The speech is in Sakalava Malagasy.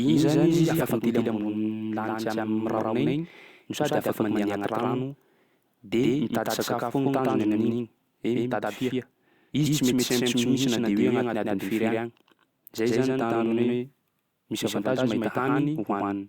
igny zany izy afaky mitily ambony lanitsa, am'rahona egny no sady afaky mandeha agnaty rano de mitady sakafo ho ny tanjony amin'igny, e mitady fia. Izy tsy mety sempotsy mihitsy na dia hoe agnatin'ny adiny firy agny. Zay zany tandrony misy avantage mahita hany hohany.